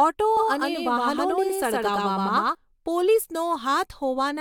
auto અને વાહનોને સળગાવવામાં પોલીસનો હાથ હોવાના